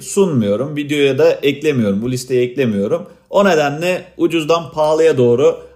sunmuyorum. Videoya da eklemiyorum, bu listeye eklemiyorum. O nedenle ucuzdan pahalıya doğru